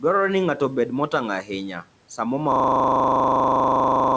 Dwarore ni ng'ato obed motang ' ahinya sama omako